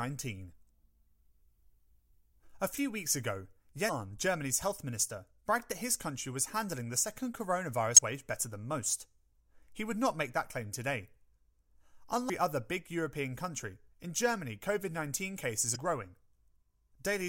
19. A few weeks ago, Jens Spahn, Germany's health minister, bragged that his country was handling the second coronavirus wave better than most. He would not make that claim today. Unlike every other big European country, in Germany COVID 19 cases growing. Daily